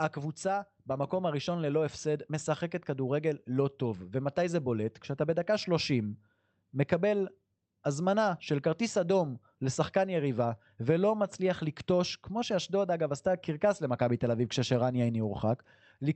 הקבוצה במקום הראשון ללא הפסד משחקת כדורגל לא טוב. ומתי זה בולט? כשאתה בדקה 30 מקבל הזמנה של כרטיס אדום לשחקן יריבה ולא מצליח לקטוש, כמו שאשדוד אגב עשתה קרקס למכבי תל אביב כששרן ייני הורחק,